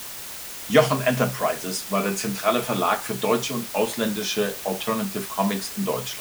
Jochen Enterprises war der zentrale Verlag für deutsche und ausländische Alternative Comics in Deutschland.